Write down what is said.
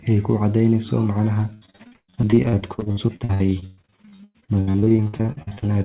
ay ku caddaynayso, macnaha haddii aad ku cusub tahay magaalooyinka isla markaan